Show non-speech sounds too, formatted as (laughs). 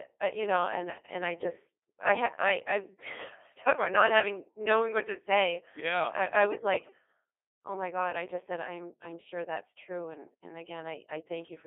uh, you know and and i just i ha- i i (laughs) talk about not having knowing what to say. Yeah. I, I was like, oh my God, I just said I'm I'm sure that's true. And and again, I, I thank you for